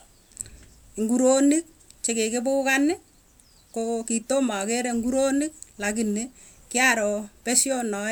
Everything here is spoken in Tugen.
inguronik chekikipugani ko kitomakere nguronik lakini kiaroo pesyonoe.